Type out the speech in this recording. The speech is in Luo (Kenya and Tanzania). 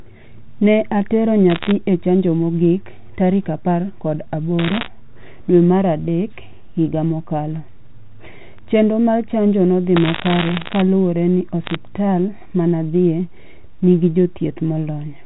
Ne atero nyathi e chanjo mogik tarik apar kod aboro dwe mar adek higa mokalo. Chenro mar chanjo nodhi makare kaluwore ni osiptal mane odhiye nigi jothieth molony.